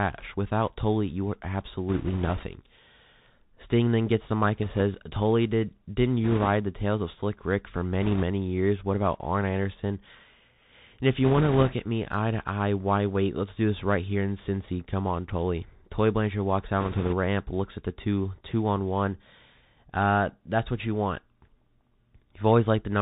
trash. Without Tully, you are absolutely nothing. Sting then gets the mic and says, Tully, did, didn't you ride the tails of Slick Rick for many, many years? What about Arn Anderson? And if you want to look at me eye to eye, why wait? Let's do this right here in Cincy. Come on, Tully. Tully Blanchard walks out onto the ramp, looks at the two, two on one. Uh, that's what you want. You've always liked the